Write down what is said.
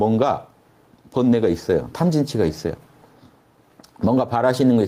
뭔가 번뇌가 있어요. 탐진치가 있어요. 뭔가 바라시는 거